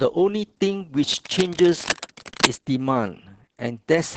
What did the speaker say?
the only thing which changes is demand and that's